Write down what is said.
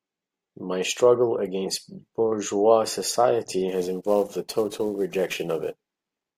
My struggle against bourgeois society has involved the total rejection of it.